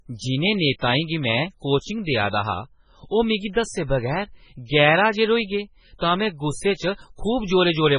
जिʼनें नेताएं गी में कोचिंग देआ दा हा, ओह् मिगी दस्से बगैर गैरहाजर होई गे तां में गुस्से च खूब जोरें-जोरें